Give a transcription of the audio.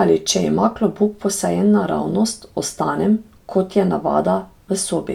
ali če ima klobuk posajen naravnost, ostanem, kot je navada, v sobi.